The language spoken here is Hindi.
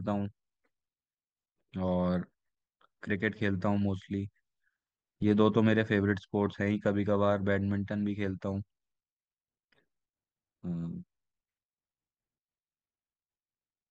हूँ और क्रिकेट खेलता हूँ मोस्टली ये दो तो मेरे फेवरेट स्पोर्ट्स हैं ही कभी कभार बैडमिंटन भी खेलता हूँ अम,